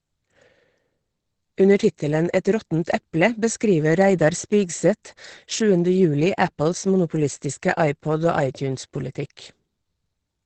Under tittelen «Et råttent eple» beskriver Reidar Spigseth 7. juli Apples monopolistiske iPod- og iTunes-politikk.